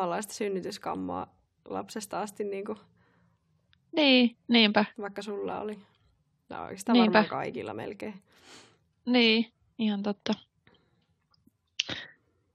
samanlaista synnytyskammaa lapsesta asti. Niin, kuin, niin niinpä. Vaikka sulla oli. No oikeastaan niinpä. varmaan kaikilla melkein. Niin, ihan totta.